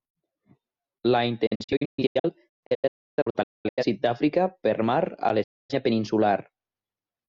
La intenció inicial era transportar l'Exèrcit d'Àfrica per mar a l'Espanya peninsular.